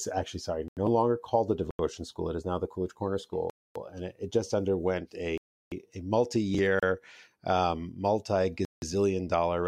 actually sorry no longer called the devotion school it is now the coolidge corner school and it, it just underwent a, a multi-year um, multi-gazillion dollar